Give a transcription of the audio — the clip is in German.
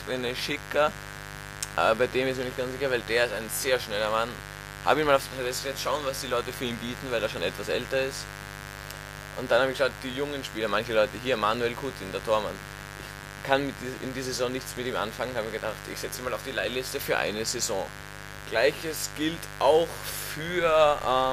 René Schicker, aber bei dem ist mir nicht ganz sicher, weil der ist ein sehr schneller Mann. Habe ich mal auf die Playlist schauen, was die Leute für ihn bieten, weil er schon etwas älter ist. Und dann habe ich geschaut, die jungen Spieler, manche Leute, hier Manuel Kutin, der Tormann. Ich kann mit in dieser Saison nichts mit ihm anfangen, habe gedacht, ich setze ihn mal auf die Leihliste für eine Saison. Gleiches gilt auch für äh,